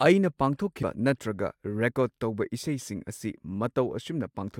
ꯑꯩꯅ ꯄꯥꯡꯊꯣꯛꯈꯤꯕ ꯅꯠꯇ꯭ꯔꯒ ꯔꯦꯀꯣꯔꯗ ꯇꯧꯕ ꯏꯁꯩꯁꯤꯡ ꯑꯁꯤ ꯃꯇꯧ ꯑꯁꯨꯝꯅ ꯄꯥꯡꯊꯣꯛꯏ꯫